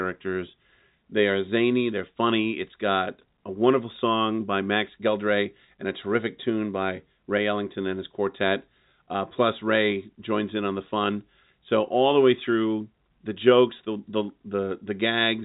characters. They are zany. They're funny. It's got a wonderful song by Max Geldray and a terrific tune by Ray Ellington and his quartet. Uh, plus, Ray joins in on the fun. So all the way through, the jokes, the the the, the gags,